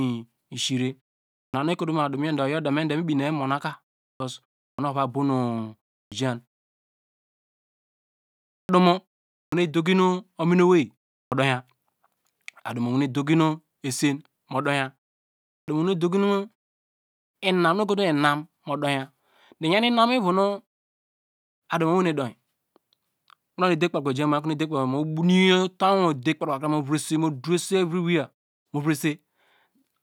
mi sire una me koto ma mu adumoyor du oyodu me ka mi bune okonu me me monda ka obownu ova bownu jan adume owe dukino uwinowei mu doya adumo owene doki esen mudoya adumo owene doki esen mudoya adumo owene dokinu enam no ekotom enam muduya ijan inam ivenu adumo owene du okonu ederkplaka oja ma mu boniye utam ederkplakpa mu vrese.